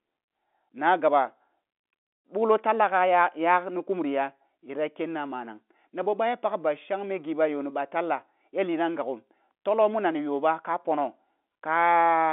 na gaba bughlo tallah gha ya-ya ni ku muri ja yara kenna manang na boh ya pag ba shangme ghi ba yoni ba tallah ya lina ngagho tollo muna ni yoh bah ka pono ka